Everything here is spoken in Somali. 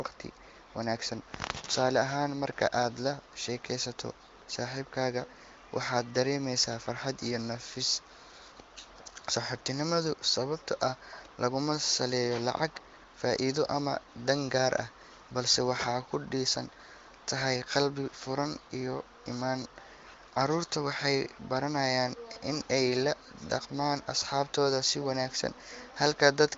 waqti wanagsan tusale ahan marki aa lashekesato saxibkaga waxaa daremesa farxaad iyo nafis, saxibtinimaada sawabto ah masaleyo lacag faidho dan gar ah balse waxee kudisantahay qalbi furan, carurtu waxee baranayan si ee ola daqman asxabtodha si wanagsan halka dadka